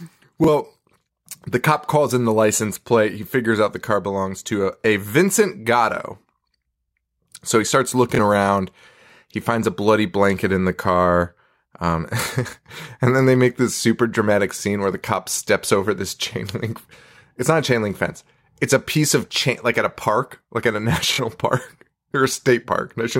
well, the cop calls in the license plate. He figures out the car belongs to a, a Vincent Gatto. So he starts looking around. He finds a bloody blanket in the car. Um, and then they make this super dramatic scene where the cop steps over this chain link. It's not a chain link fence. It's a piece of chain, like at a park, like at a national park or a state park. I shouldn't